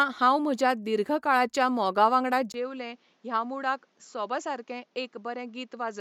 हांव म्हज्या दीर्घकाळाच्या मोगावांगडा जेवलें ह्या मूडाक सोबसारकें एक बरें गीत वाजय